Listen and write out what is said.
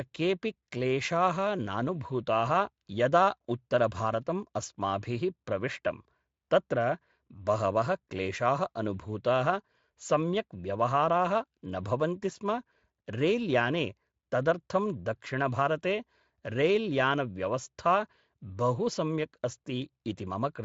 केऽपि क्लेशाः नानुभूताः यदा उत्तरभारतम् अस्माभिः प्रविष्टं तत्र बहवः क्लेशाः अनुभूताः सम्यक् व्यवहाराः न भवन्ति स्म रैल्याने तदर्थं दक्षिणभारते रैल्यानव्यवस्था बहु सम्यक् अस्ति इति मम